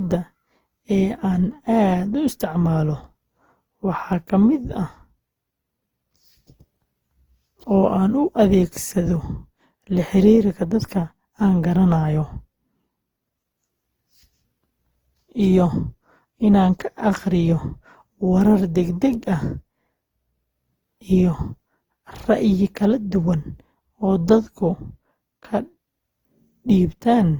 ee aan aad u isticmaalo waxaa aan u adeegsado la xiriirka dadka aan garanayo, iyo in aan ka akhriyo warar degdeg ah iyo ra’yi kala duwan oo dadku ka dhiibtaan